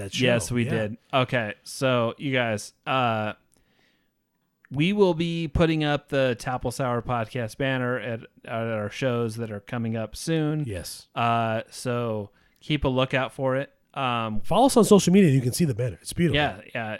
that show. Yes, we yeah. did. Okay, so you guys, uh, we will be putting up the Tapple Sour podcast banner at, at our shows that are coming up soon. Yes. Uh, so keep a lookout for it. Um, Follow us on social media. and You can see the banner. It's beautiful. Yeah, yeah,